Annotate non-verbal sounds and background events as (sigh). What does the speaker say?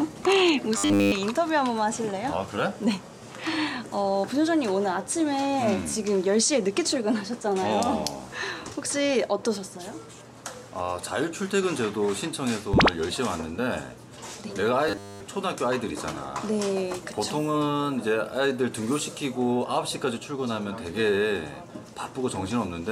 (laughs) 오신 김에 인터뷰 한번 하실래요? 아, 그래? 네. 어, 부조장님 오늘 아침에 음. 지금 10시에 늦게 출근하셨잖아요. 어. (laughs) 혹시 어떠셨어요? 아, 자율 출퇴근 제도 신청해서 오늘 10시에 왔는데 네. 내가 아예 초등학교 아이들이잖아. 네. 그쵸. 보통은 이제 아이들 등교시키고 9시까지 출근하면 되게 바쁘고 정신없는데